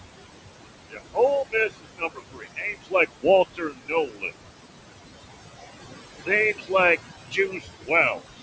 Yeah, Ole Miss is number three. Names like Walter Nolan. Names like Juice Wells.